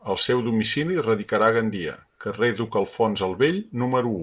El seu domicili radicarà a Gandia, carrer Duc Alfons el Vell número